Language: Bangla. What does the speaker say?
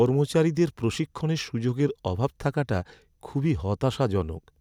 কর্মচারীদের প্রশিক্ষণের সুযোগের অভাব থাকাটা খুবই হতাশাজনক।